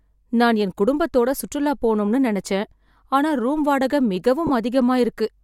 நான் என் குடும்பத்தோட சுற்றுலா போனும்னு நெனச்சேன். ஆனா ரூம் வாடக மிகவும் அதிகமா இருக்கு.